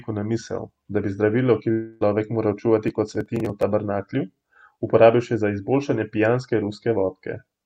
na misel, da bi zdravilo, ki človek moral čuvati kot svetinjo v tabernaklju, uporabil še za izboljšanje pijanske ruske vodke.